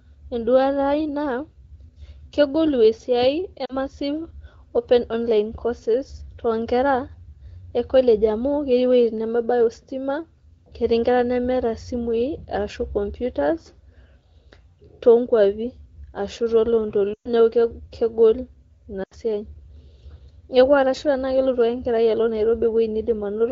enduata aai na kegolu esiai e[cs[massive open online courses [cs[ tonkera ekolege amu keti wuejitin nemeeta ositima ketii ltunganak lemeeta osimui ashu komputas tonkwapi ashu tolontoluo neaku kegol inasia, arashu a kelotu ake enkera alo nairobi ewoi nidimbainoto